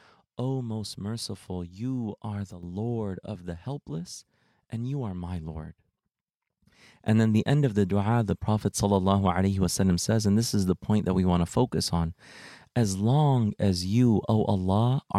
O most merciful, you are the Lord of the helpless, and you are my Lord. And then the end of the dua, the Prophet ﷺ says, and this is the point that we want to focus on as long as you, O Allah, are